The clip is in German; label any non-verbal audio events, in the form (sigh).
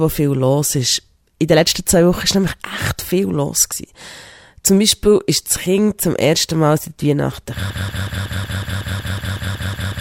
wo viel los ist. In den letzten zwei Wochen war nämlich echt viel los. Gewesen. Zum Beispiel war das Kind zum ersten Mal seit Weihnachten (laughs)